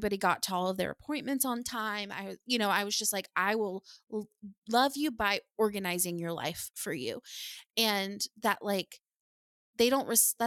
got to all of their appointments on time. I, you know, I was just like, I will love you by organizing your life for you. And that, like, they don't, res-